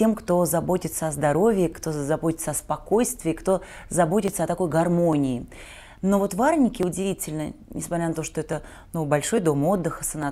тем, кто заботится о здоровье, кто заботится о спокойствии, кто заботится о такой гармонии. Но вот варники удивительно, несмотря на то, что это ну, большой дом отдыха,